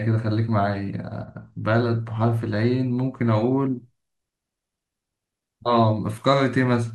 كده خليك معايا بلد بحرف العين ممكن اقول اه في قارة ايه مثلا